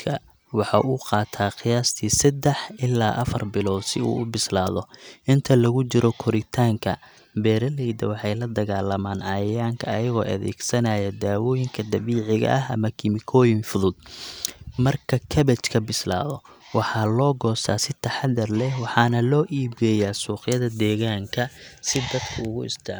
waxa uu qaataa qiyaastii seddax ilaa afar bilood si uu u bislaado. Inta lagu jiro koritaanka, beeraleyda waxay la dagaallamaan cayayaanka iyagoo adeegsanaya dawooyinka dabiiciga ah ama kiimikooyin fudud. Marka kabaajka bislaado, waxaa loo goostaa si taxaddar leh waxaana loo iib geeyaa suuqyada deegaanka si dadku ugu